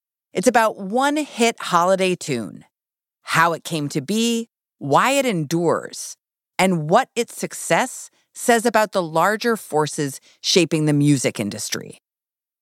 It's about one hit holiday tune, how it came to be, why it endures, and what its success says about the larger forces shaping the music industry.